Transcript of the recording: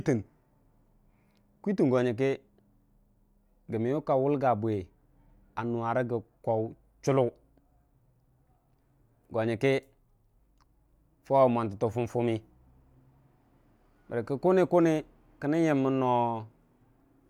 bən chuu gəmmi ka wulga bwi a ndngnga kwau chullu go nyi kə kən jau we mwandətə fum fummi bərkə kənən yəm kuni kuni mən gəmmi